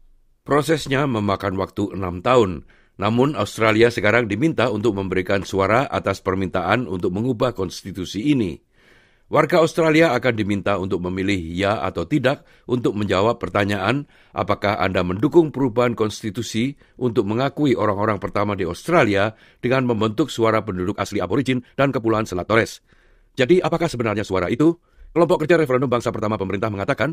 Prosesnya memakan waktu enam tahun, namun Australia sekarang diminta untuk memberikan suara atas permintaan untuk mengubah konstitusi ini. Warga Australia akan diminta untuk memilih ya atau tidak untuk menjawab pertanyaan apakah Anda mendukung perubahan konstitusi untuk mengakui orang-orang pertama di Australia dengan membentuk suara penduduk asli aborigin dan kepulauan Selat Torres. Jadi, apakah sebenarnya suara itu? Kelompok kerja referendum bangsa pertama pemerintah mengatakan